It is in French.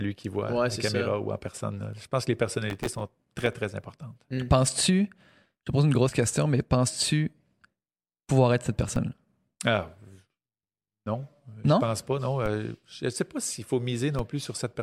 qui voit à la caméra ou en personne. Je pense que les personnalités sont très, très importantes. Mm. Penses-tu te pose une grosse question, mais penses-tu pouvoir être cette personne ah, non. Je pense pas, non. Euh, je ne sais pas s'il faut miser non plus sur cette